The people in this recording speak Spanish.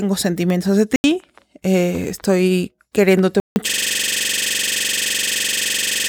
tengo sentimientos de ti, eh, estoy queriéndote mucho,